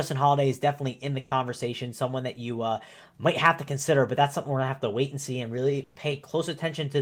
Justin Holiday is definitely in the conversation, someone that you uh, might have to consider, but that's something we're gonna have to wait and see and really pay close attention to